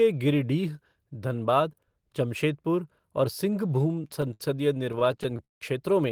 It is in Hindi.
के गिरिडीह, धनबाद, जमशेदपुर और सिंघभूम संसदीय निर्वाचन क्षेत्रों में